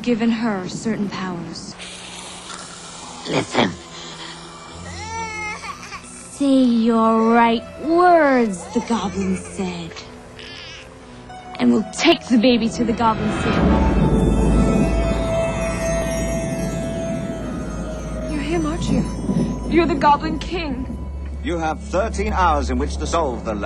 given her certain powers. Listen. Say your right words, the goblin said and we'll take the baby to the Goblin City. You're him, aren't you? You're the Goblin King. You have 13 hours in which to solve the